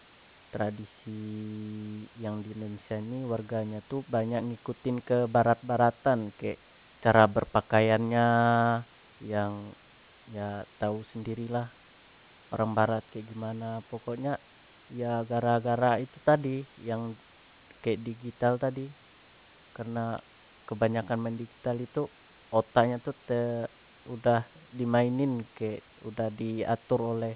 tradisi yang di indonesia ini warganya tuh banyak ngikutin ke barat-baratan kek cara berpakaiannya yang ya tahu sendiri lah orang barat kayak gimana pokoknya ya gara-gara itu tadi yang kayak digital tadi karena kebanyakan main digital itu kotanya itu udah dimainin kek udah diatur oleh